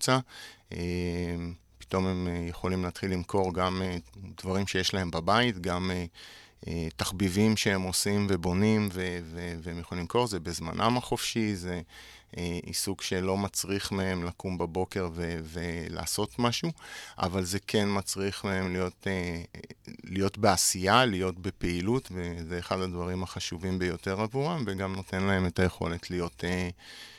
פתאום הם יכולים להתחיל למכור גם דברים שיש להם בבית, גם תחביבים שהם עושים ובונים, והם יכולים למכור, זה בזמנם החופשי, זה עיסוק אה, שלא מצריך מהם לקום בבוקר ו- ולעשות משהו, אבל זה כן מצריך מהם להיות, אה, להיות בעשייה, להיות בפעילות, וזה אחד הדברים החשובים ביותר עבורם, וגם נותן להם את היכולת להיות... אה,